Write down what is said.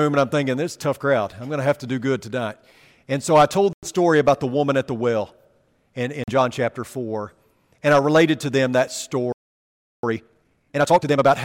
room, and I'm thinking, this tough crowd. I'm going to have to do good tonight. And so I told story about the woman at the well in, in John chapter 4, and I related to them that story. And I talked to them about